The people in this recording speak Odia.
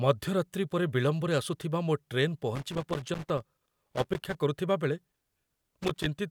ମଧ୍ୟରାତ୍ରି ପରେ ବିଳମ୍ବରେ ଆସୁଥିବା ମୋ ଟ୍ରେନ୍ ପହଞ୍ଚିବା ପର୍ଯ୍ୟନ୍ତ ଅପେକ୍ଷା କରୁଥିବା ବେଳେ, ମୁଁ ଚିନ୍ତିତ